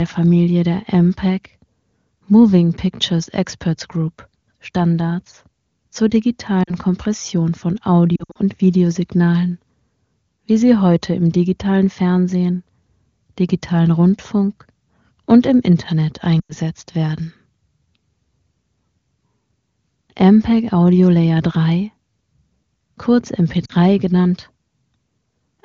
der Familie der MPEG Moving Pictures Experts Group Standards zur digitalen Kompression von Audio- und Videosignalen, wie sie heute im digitalen Fernsehen, digitalen Rundfunk und im Internet eingesetzt werden. MPEG Audio Layer 3, kurz MP3 genannt,